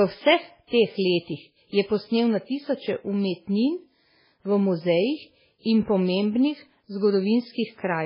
V vseh teh letih je posnel na tisoče umetnin v muzejih in pomembnih zgodovinskih krajev.